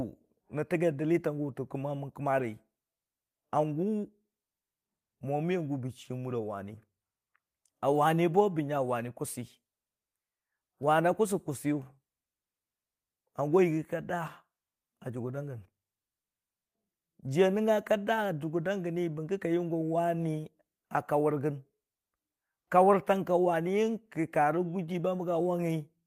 a tagi dəlli ta gʊ koma mən kəmari, mwami ya gʊ bə chii ya muri a wani a wani bo bə nya wani kusɨ, wani a kusɨ kʊsiyɨ hangʊ a yiigi ki ka da a dʊggər dang gi yəng. Jiya nəngnga ki ka da a jʊggər da giyəng ka yəm go wani a kawʊrgəng kawʊrtang ko wani yəng ki, karə gʊji ba məgga wangngi